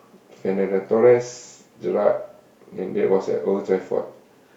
Fernando-Torres Gerrard and that was at Old-Trafford